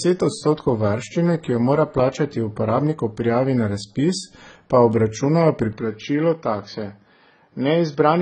Deset odstotkov varščine, ki jo mora plačati uporabnik ob prijavi na razpis, pa obračunajo pri plačilu takse, neizbranim